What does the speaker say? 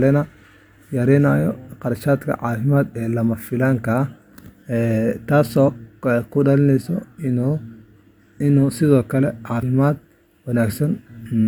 kalena yareynaya kharashaadka caafimaad ee lama filaan ah.